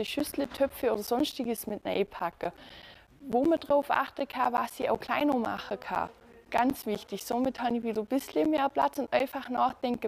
Schüssel, Töpfe oder sonstiges mit reinpacken. packen wo man darauf achten kann, was ich auch kleiner machen kann. Ganz wichtig. Somit habe ich wieder ein bisschen mehr Platz und einfach nachdenken,